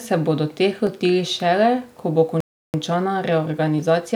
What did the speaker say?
se bodo teh lotili šele, ko bo končana reorganizacija